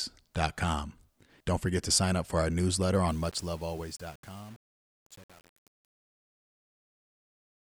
Don't forget to sign up for our newsletter on muchlovealways.com and check out anything else on the website. Again,